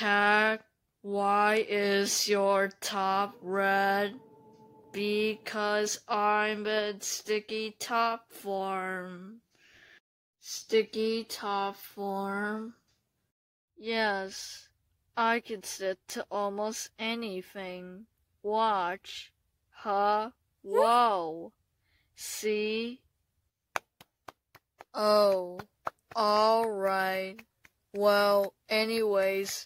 Why is your top red? Because I'm in sticky top form. Sticky top form? Yes, I can sit to almost anything. Watch. Huh? Whoa. See? Oh. All right. Well, anyways,